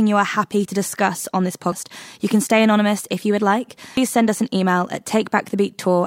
you are happy to discuss on this podcast, you can stay anonymous if you would like. Please send us an email at takebackthebeattour